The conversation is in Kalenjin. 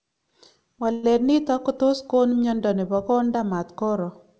walet nitog kotus kogon miando nepo konda matkoro